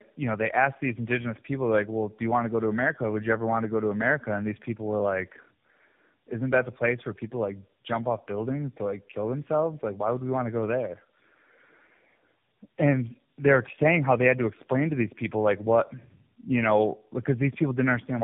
you know, they asked these indigenous people like, well, do you want to go to America? Would you ever want to go to America? And these people were like, isn't that the place where people like jump off buildings to like kill themselves? Like, why would we want to go there? and they're saying how they had to explain to these people like what you know because these people didn't understand